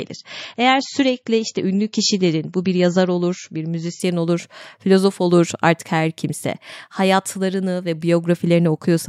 gelir. Eğer sürekli işte ünlü kişilerin bu bir yazar olur, bir müzisyen olur, filozof olur artık her kimse hayatlarını ve biyografilerini okuyorsanız,